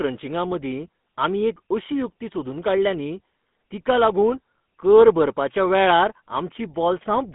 क्रंचिंगामदीं, आमी एक अशी युक्ती सोदून काडल्या न्ही, तिका लागून कर भरपाच्या वेळार आमचीं बॉल्सां